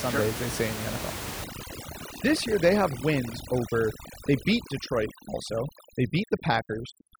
Sunday, sure. as they say in the NFL. This year they have wins over they beat Detroit also. They beat the Packers,